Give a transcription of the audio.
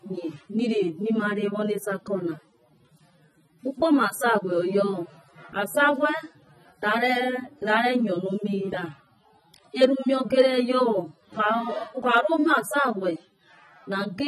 knhew. nomale wona. etsakona. ukpo omi asahue oyo. asaguuo. laro kihao no omi lor elumi ogergowo. ukholo omi asag hue large